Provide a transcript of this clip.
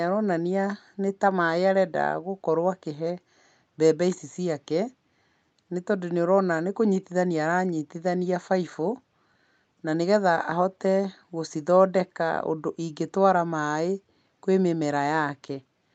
nĩaronania nĩta maaĩ arenda gũkorwo akĩhe mbembe ici ciake, nĩ tondũ nĩũrona nĩkũnyitithania aranyitithania baibũ, na nĩgetha ahote gũcithondeka ũndũ ingĩtwara maaĩ kwĩ mĩmera yake.